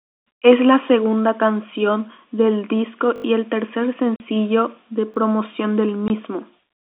Es la segunda canción del disco y el tercer sencillo de promoción del mismo.